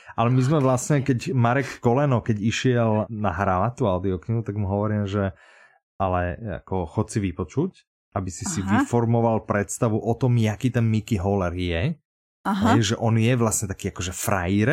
Ale my sme vlastne, keď Marek Koleno, keď išiel nahrávať tú audioknihu, tak mu hovorím, že ale ako chod si vypočuť, aby si Aha. si vyformoval predstavu o tom, jaký ten Mickey Holler je. Aha. Je, že on je vlastne taký akože frajírek,